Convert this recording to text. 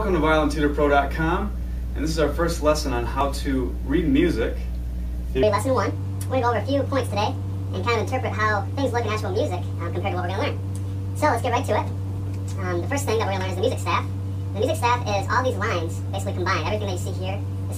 welcome to ViolinTutorPro.com, and this is our first lesson on how to read music, Theory Lesson 1. We're going to go over a few points today and kind of interpret how things look in actual music um, compared to what we're going to learn. So let's get right to it. Um, the first thing that we're going to learn is the music staff. The music staff is all these lines basically combined. Everything that you see here, this